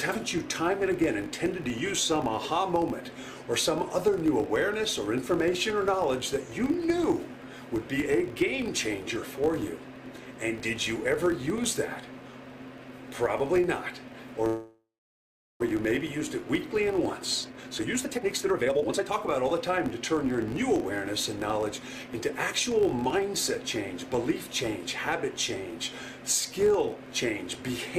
haven't you time and again intended to use some aha moment or some other new awareness or information or knowledge that you knew would be a game changer for you? And did you ever use that? Probably not. Or you maybe used it weakly and once. So use the techniques that are available, ones I talk about all the time, to turn your new awareness and knowledge into actual mindset change, belief change, habit change, skill change, behavior